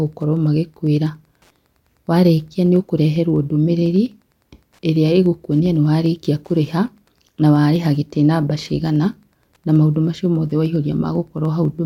magũkorwo magĩkwĩra. Warĩkia nĩ ũkũreherwo ndũmĩrĩri, ĩrĩa ĩgũkuonia nĩ warĩkia kũrĩha, na warĩha gĩtĩ namba cigana, na maũndũ macio mothe waihũrĩa magũkorwo hau